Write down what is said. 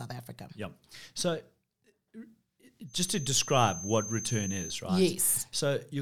South Africa? Yeah, so just to describe what return is, right? Yes. So you